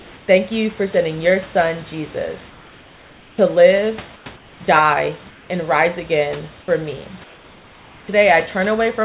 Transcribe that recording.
Thank you for sending your son, Jesus, to live, die, and rise again for me. Today I turn away from